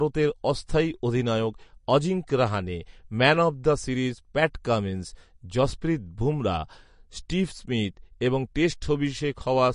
ভারতের অস্থায়ী অধিনায়ক Ajinkya Rahane, man of the series Pat Cummins, Jasprit Bumrah, Steve Smith এবং টেস্ট অভিষেক হওয়া